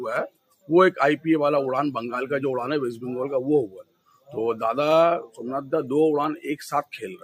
हुआ है वो एक आईपीए वाला उड़ान बंगाल का जो उड़ान है वेस्ट बंगाल का वो हुआ तो दादा सोमनाथ दा दो उड़ान एक साथ खेल